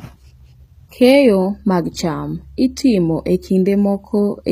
Keyo mag cham itimo e kinde moko